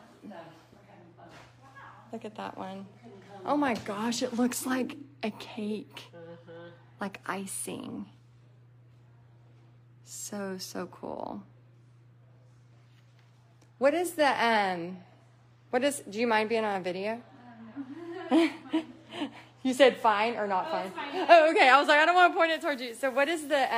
Look at that one. Oh my gosh, it looks like a cake. Mm-hmm. Like icing. So, so cool. What is the, um, what is, do you mind being on a video? You said fine or not oh, fine? fine? Oh, okay. I was like, I don't want to point it towards you. So, what is the